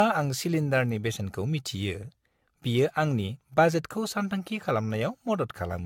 आं सिलिन्डारनि बेसेनखौ मिथियो, बेयो आंनि बाजेटखौ सानथांखि खालामनायाव मदद खालामो।